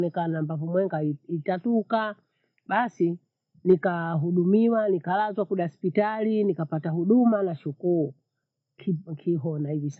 nikaonekana mbavu mwenga itatuka. Basi nikahudumiwa nikalazwa kuda aspitali nikapata huduma nashukuru. Kib- nkiho nahivi